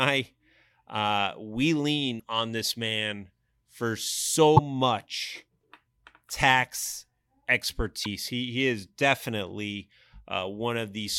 I, uh, we lean on this man for so much tax expertise. He, he is definitely uh, one of the